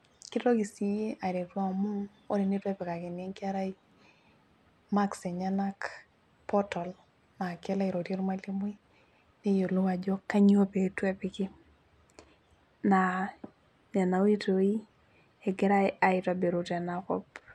kitoki sii aretu amu ore enetu epikakini enkerai marks enenak portal naa kelo airorie ormualimui neyiolou ajo kanyio peetu epiki naa nena oitoi egirae aitobiru tenakop.